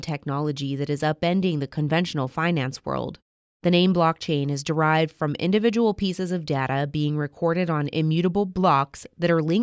technology that is upending the conventional finance world. The name blockchain is derived from individual pieces of data being recorded on immutable blocks that are linked